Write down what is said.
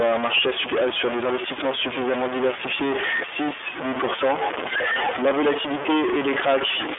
un marché, sur des investissements suffisamment diversifiés, 6-8%. La volatilité et les cracks,